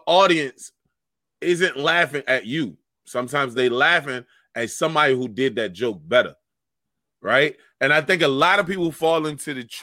audience isn't laughing at you. Sometimes they laughing at somebody who did that joke better, right? And I think a lot of people fall into the